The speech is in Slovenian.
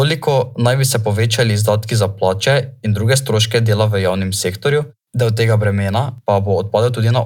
toliko naj bi se povečali izdatki za plače in druge stroške dela v javnem sektorju, del tega bremena pa bo odpadel tudi na